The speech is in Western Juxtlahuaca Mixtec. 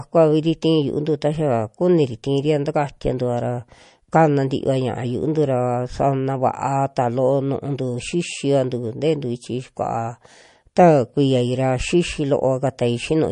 kuakuavi'ri ti'i yu'untu, taxa kuniri tiiria takatiantua ra kana tiiva ña'a yu'untu ra sana vaata loo nu'untu xixiantu te'entu vichi ya kuaa ta kuiyai ra xixi loo'ka tai xii nu'ui